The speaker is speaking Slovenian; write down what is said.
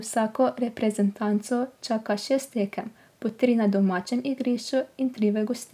vsako reprezentanco čaka šest tekem, po tri na domačem igrišču in tri v